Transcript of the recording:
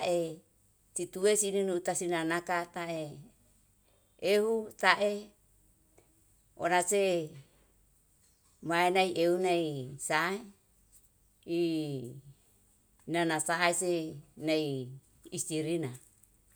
Ka'e situesi ninu utasi nanaka ta'e ehu ta'e orase mai nai eu nai sa nana sahese nai isirina